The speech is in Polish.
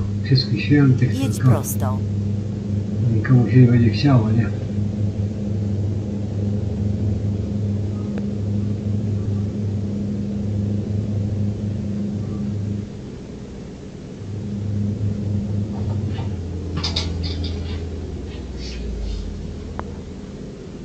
Wszystkich świętych Jedź tylko. prosto. Nikomu się nie będzie chciało, nie?